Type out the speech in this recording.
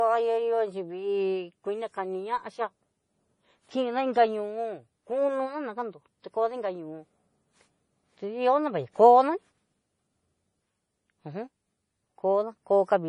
aya yo'a xhivii kuini kani ñaxhia kina inga ño'o kunona nakando tiko inga ñoo tiondo vaya kona uj kona ko